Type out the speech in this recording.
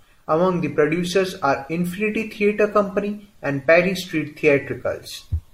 Among the producers are Infinity Theatre Company and Perry Street Theatricals.